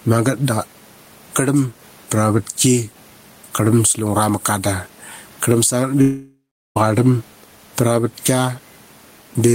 Magat da qa qarlam sa mana mavatki. Karlam sa lungura ma Knada, ka rlam sangat ba qa rlam pra ma vatki ba